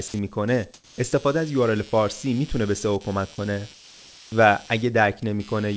میکنه، استفاده از یورل فارسی میتونه به سئو کمک کنه و اگه درک نمیکنه